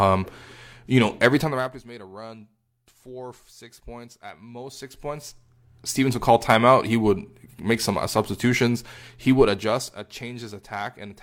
Um, you know, every time the Raptors made a run, four, six points, at most six points, Stevens would call timeout. He would make some uh, substitutions. He would adjust, uh, change his attack, and